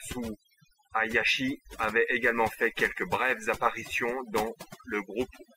Hayashi avait également fait quelques brèves apparitions dans le groupe